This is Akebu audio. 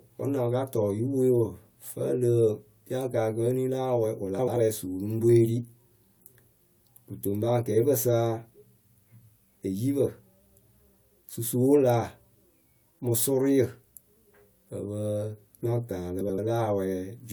wǝ́ na pa ka tɔɔ oyupǝ we wɔɔ, vǝ́ ǝlǝǝ kpii akaakǝ eni la wɛɛ, wǝ láa wɛɛ suu wɨ lɨŋ poŋ eri Kɨto ŋpɨ akɛɛpǝ sa eyipǝ, susuwʊlaa, mɨ sʊrʊyǝ ǝpǝ ŋ́ na taalɨ pɨ láa wɛɛ